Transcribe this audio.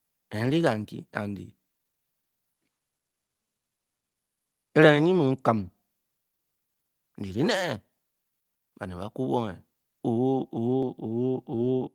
e ryi ka ndyi kerang n’wu kim ndi di néé bauet bakú wunge ō-ō